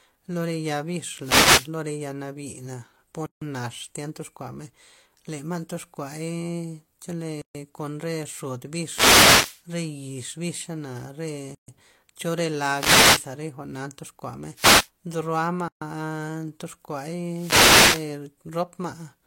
nura re xa bixna', nura ya' nabi'na, po nax tya ndoxkua ma', le ma' ndoxku'ay chole kon re xod bix, re yix bixana're cho re la biza, re jwa'na ndox kuama'y, nzo ro'a ma' ndox kuay chele rop ma'